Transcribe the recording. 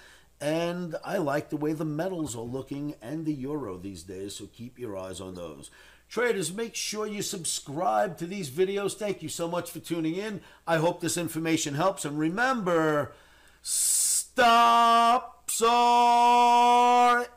And I like the way the metals are looking and the euro these days, so keep your eyes on those. Traders, make sure you subscribe to these videos. Thank you so much for tuning in. I hope this information helps. And remember, stops are